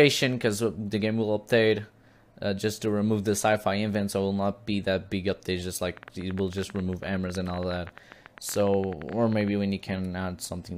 vacation because the game will update uh, just to remove the sci-fi event so it will not be that big update just like it will just remove amers and all that so or maybe when you can add something